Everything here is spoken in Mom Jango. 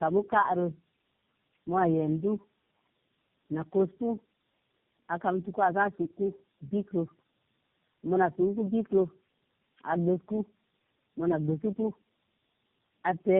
kamu ka'are mo̱o̱ yendu n kosəpu ā kamtu'u pikre ma̱ mio̱o̱na gwəsukə ā